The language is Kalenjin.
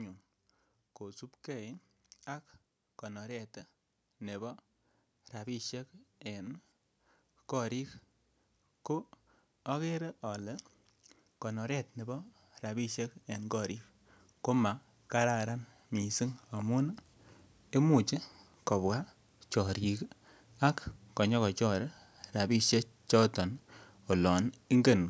kosupgei ak konoret nepo rapisiek en korik ko akere ale konoret nepo rapishek en korik ko ma kararan missing' amun imuchi kopwa chorik ak konyokochor rapishechotok olan ingen